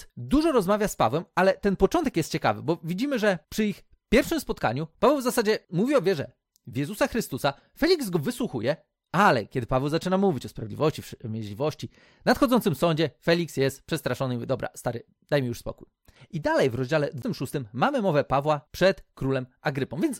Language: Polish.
dużo rozmawia z Pawłem, ale ten początek jest ciekawy, bo widzimy, że przy ich pierwszym spotkaniu Paweł w zasadzie mówi o wierze w Jezusa Chrystusa, Felix go wysłuchuje, ale kiedy Paweł zaczyna mówić o sprawiedliwości, wstrzemięźliwości, nadchodzącym sądzie, Felix jest przestraszony i mówi, dobra, stary, daj mi już spokój. I dalej w rozdziale 26 mamy mowę Pawła przed królem Agrypą. Więc